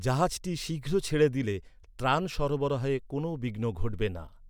জাহাজটি শীঘ্র ছেড়ে দিলে ত্রাণ সরবরাহে কোনো বিঘ্ন ঘটবে না।